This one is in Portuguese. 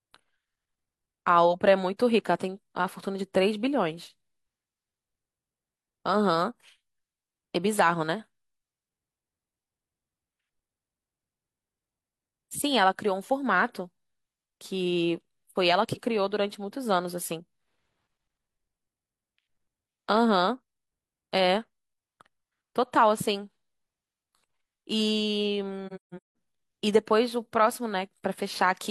A Oprah é muito rica, ela tem a fortuna de 3 bilhões. Aham, É bizarro, né? Sim, ela criou um formato que foi ela que criou durante muitos anos, assim. Aham, É, total, assim. E, hum, e depois o próximo, né, pra fechar aqui